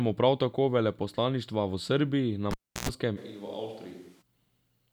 prav tako veleposlaništva v Srbiji, na Madžarskem in v Avstriji.